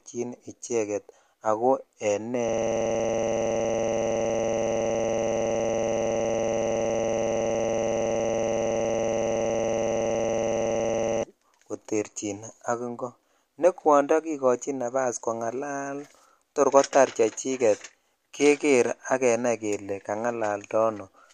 icheket ako ene asikoterchin ak ingo ne kwondo kikochin nafas kongalal ko tor kotar chechiket keker ak kenai kele kangalalta ano